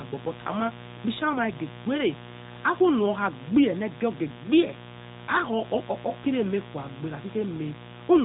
naagbo but nama kpohama ageguere hakh umo okhagbie nege ghe akoko kiremekhewagbe nariri kheme uno